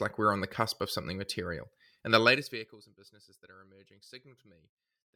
like we're on the cusp of something material, and the latest vehicles and businesses that are emerging signal to me